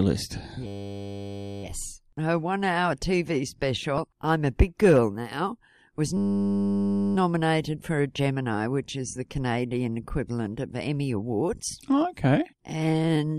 list. Yes. Her one hour TV special, I'm a Big Girl Now, was nominated for a Gemini, which is the Canadian equivalent of Emmy Awards. Oh, okay. And